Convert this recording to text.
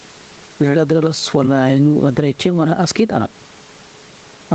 neere addira halas walla askii daa nak